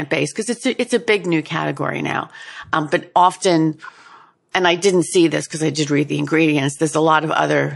plant-based because it's a, it's a big new category now. Um, but often, and I didn't see this because I did read the ingredients. There's a lot of other